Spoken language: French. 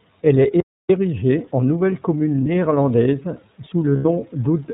Elle est érigée en nouvelle commune néerlandaise, sous le nom